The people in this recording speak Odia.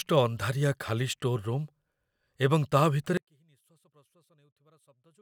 ଅନ୍ଧାରିଆ ଖାଲି ଷ୍ଟୋର୍‌ ରୁମ୍‌ ଏବଂ ତା' ଭିତରେ କେହି ନିଃଶ୍ୱାସ ପ୍ରଶ୍ୱାସ ନେଉଥିବାର ଶବ୍ଦ